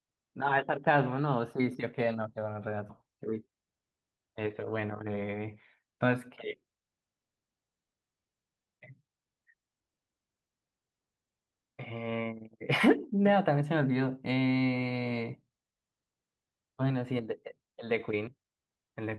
no, es sarcasmo, no, sí, sí, ok, no, qué bueno, en realidad, no. sí, Eso, bueno, eh, entonces, qué eh, no, también se me olvidó. Eh, bueno, sí, el de, el de Queen, el de